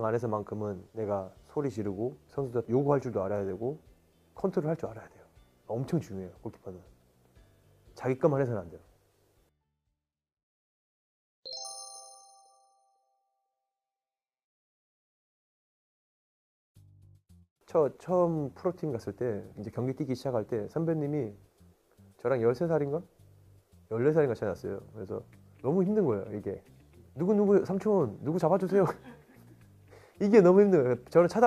안에서만큼은 내가 소리 지르고 선수들 요구할 줄도 알아야 되고 컨트롤 할 줄 알아야 돼요. 엄청 중요해요. 골키퍼는. 자기 것만 해서는 안 돼요. 저 처음 프로팀 갔을 때 이제 경기 뛰기 시작할 때 선배님이 저랑 13살인가? 14살인가 차이 났어요. 그래서 너무 힘든 거예요, 이게. 누구누구 삼촌 누구 잡아주세요 이게 너무 힘든 거예요. 저는 찾아가서